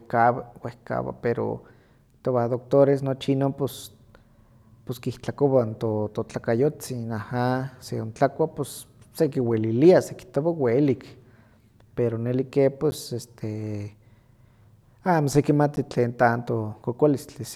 wehkawa, wehkawa pero kihtowah doctores nochi inon pues pues kihtlakowa n to- totlakayotzin, aha. Se ontlakua pus sekiwelilia, sekihtowa welik, pero neli ke pus este, amo sekimati tlen tanto kokolistli